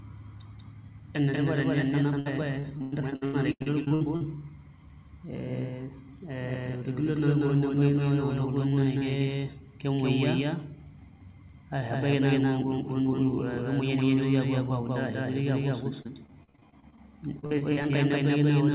Enetipat eniaas ena siai amu entasat ena nategelua irkuoon ee nategelua naa irkuoon nebaiki naa ore kulo kuoon kemuoyiaa ebaiki naa kepoitoi aapuo aaud ashu kepoitoi aapuo aisuj ore sii enkae nebaiki naa ore